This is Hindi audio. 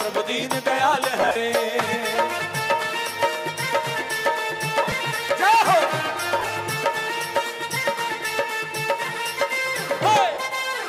प्रभु दीन दयाल हरे